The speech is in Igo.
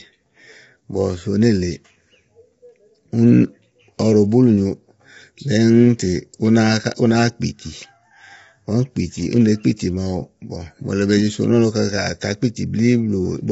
ígbɔ ɔwɔ so nélèe, úni ɔwɔ ɖòo búlùnyo ɖɛ́ŋúú tè ú náa ka ú náa kpítì, igbɔ úni kpìtì, úni ɖèé kpìtì màaɖu mòole be zi so nɔ̀lɔ kàá kpitì blíì blù